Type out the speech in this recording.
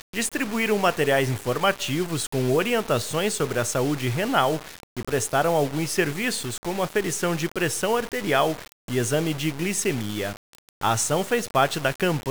distribuíram materiais informativos com orientações sobre a saúde renal e prestaram alguns serviços, como aferição de pressão arterial e exame de glicemia. A ação fez parte da campanha